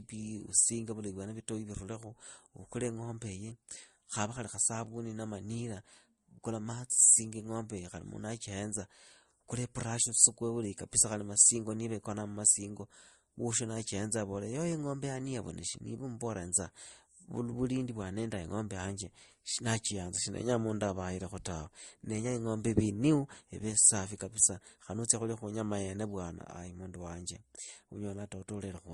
muutipi, usinge vulahi vyene vitoi virulekhu, uvukule ing'ombeiyi. khava khali khasavuna na manila, vukula matsi singa ing'ombeiyi khali mundu naachihenza, uvukule ipurashi usukue vulahi kapisa khali masingo niiva ikonaa mmasingo, woosho naachihenza avore. yoyo ing'ombe yaniha vuneshi. Niiwe umbole enza. vulindi vya nindaa ing'ombe yanje. ndaachiyanza shindenyaa mundu avairekhu tawe. Ndenyaa ing'ombe ive inihu. ive isafi kapisa, khali nuutsia khuliakhu inyama yene vwana ai mundu wanje. unyolaa toto ulilekhuunyama.